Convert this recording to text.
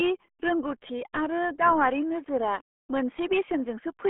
रोंग'थि आरो गावारि नोजोरआ मोनसे बेसेनजोंसो